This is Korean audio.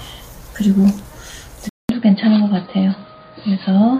그리고 느낌도 괜찮은 것 같아요. 그래서